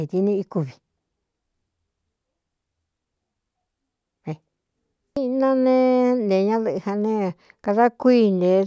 tini íkuviiꞌna ne nte ñádɨꞌɨ a ne kādá kuii ntee